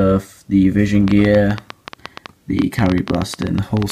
stuff, the vision gear, the carry blaster and the holster,